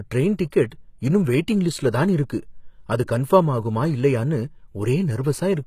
train ticket இன்னும் waiting லிஸ்ட்ல தான் இருக்கு, அது கன்ஃபர்ம் ஆகுமா இல்லையானு ஒரே நெர்வஸா